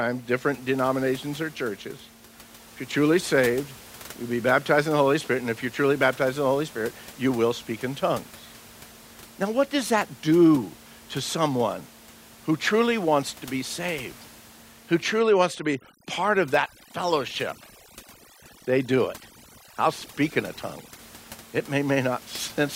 times, different denominations or churches. If you're truly saved, you'll be baptized in the Holy Spirit, and if you're truly baptized in the Holy Spirit, you will speak in tongues. Now, what does that do to someone who truly wants to be saved? who truly wants to be part of that fellowship, they do it. I'll speak in a tongue. It may, may not sense